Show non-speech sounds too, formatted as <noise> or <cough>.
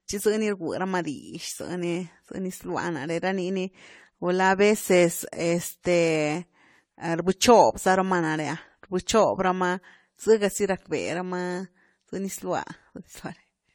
tchi zy ni rgui rama dix, zëny, zëny zlua náre ranini ula aveces este, rbëchob za rama naré ah, rbëchob rama, zega zy rackbe rama zëny zlua <unintelligible>